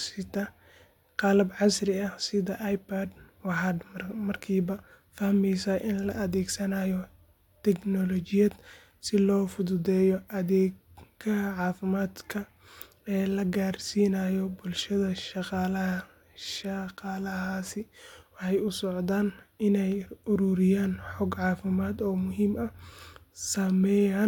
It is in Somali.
sitah qalab si casri airbad waxat markiba fahmeeysah in markiba la adegsanayoh technology si lo futhutheysoh adega cafimdkaa lagarsinayoh bulshada iyo shaqalaha waxa u socdan Ina iyo ururiyaan waxa muhim sameeyn